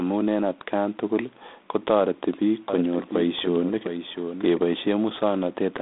amun en atkan tugul kotoreti piik konyor poisionik kepoishen musongnotet